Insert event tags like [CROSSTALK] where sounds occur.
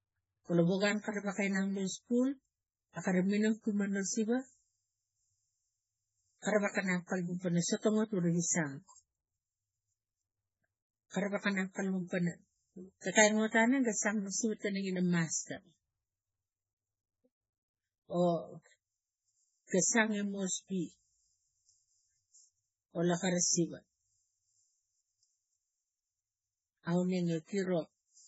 inap ina o wo lo gun kare kaina na me skul akari minang tuman a siva karava kanak kalapang sotongot urege san karava kanak pana ta kain wota eneng ga song la siva tane e eneng ina masta [HESITATION] ga sang lo mosbe lo lakara siva aunenge kiro